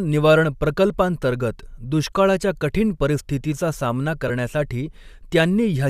निवारण प्रकल्पांतर्गत दुष्काळाच्या कठीण परिस्थितीचा सामना करण्यासाठी त्यांनी